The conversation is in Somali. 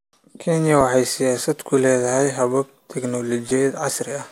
Kenya waxa ay siyaasadda ku leedahay habab tignoolajiyada casriga ah.